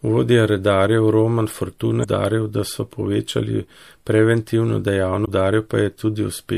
Vodja redarjev Roman Fortuna poudaril, da so povečali preventivno dejavnost, poudaril pa je tudi